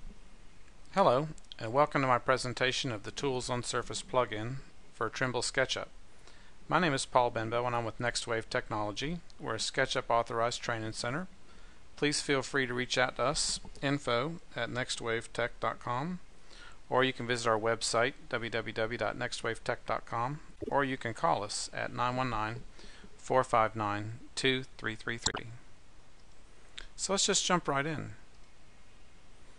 Hello, and welcome to my presentation of the Tools on Surface plugin for Trimble SketchUp. My name is Paul Benbow and I'm with NextWave Technology. We're a SketchUp authorized training center. Please feel free to reach out to us, info at nextwavetech.com, or you can visit our website, www.nextwavetech.com, or you can call us at 919-459-2333. So let's just jump right in.